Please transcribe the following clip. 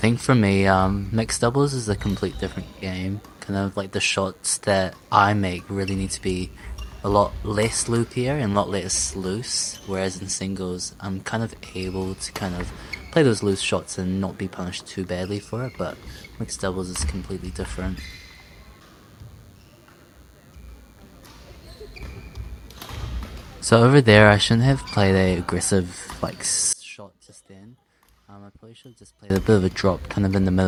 think for me, um, mixed doubles is a complete different game. Kind of like the shots that I make really need to be a lot less loopier and a lot less loose, whereas in singles, I'm kind of able to kind of play those loose shots and not be punished too badly for it, but mixed doubles is completely different. So over there, I shouldn't have played a aggressive like shot just then, um, I probably should have just played a bit of a drop kind of in the middle